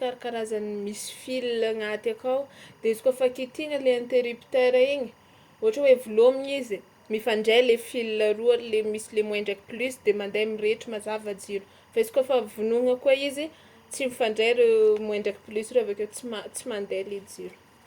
karakarazany misy fila agnaty akao de izy kaofa kitihina le interrupteur igny ohatra hoe velômina izy mifandray le fila roa le misy le moins ndraiky plus de mandeha mirehitra mazava jiro fa izy kaofa vonoigna koa izy tsy mifandray reo moins ndraiky plus reo avy akeo tsy ma- tsy mandeha le jiro.